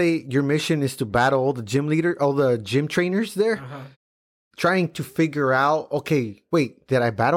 say your mission is to battle all the gym leader all the gym trainers there uh-huh. trying to figure out okay wait did i battle